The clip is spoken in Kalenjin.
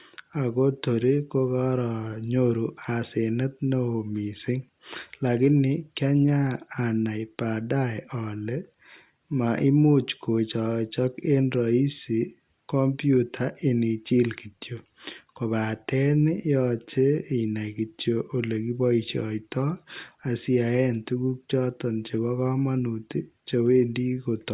akoto kokoonyoru asenet neo misink lakini kianyanai baadaye ole maimuch kowechowechok en roisi kompyuta inichil kityok, kobaten yoche inai kityok yekiboishoitoi asiyaen tuguk choton chebo komonut chewendi